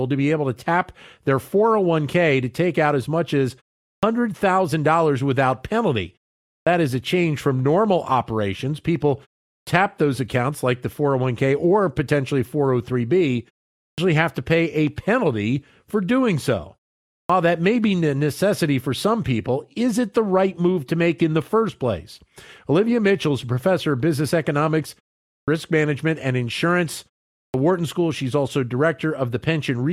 to be able to tap their 401k to take out as much as $100,000 without penalty. that is a change from normal operations. People who tap those accounts, like the 401k or potentially 403b, usually have to pay a penalty for doing so. while that may be a necessity for some people, is it the right move to make in the first place? Olivia Mitchell is a professor of business economics risk management and insurance Wharton School. She's also director of the Pension